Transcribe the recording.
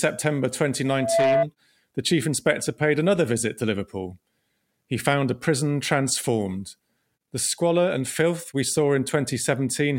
September 2019, the chief inspector paid another visit to Liverpool. He found a prison transformed. The squalor and filth we saw in 2017,